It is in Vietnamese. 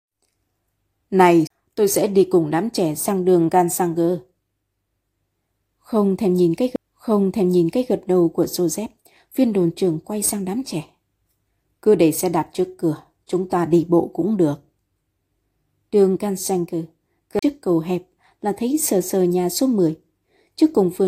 Này, tôi sẽ đi cùng đám trẻ sang đường Gansanger. Không thèm nhìn cái gật đầu của Joseph, viên đồn trưởng quay sang đám trẻ. Cứ để xe đạp trước cửa, chúng ta đi bộ cũng được. Đường Gansanger, gần chiếc cầu hẹp là thấy sờ sờ nhà số 10. Trước cùng vườn